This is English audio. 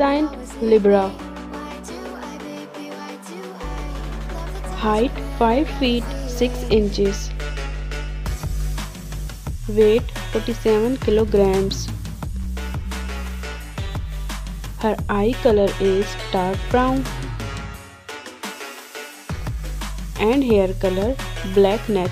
sign Libra. height 5 feet 6 inches, weight 47 kilograms. Her eye color is dark brown and hair color black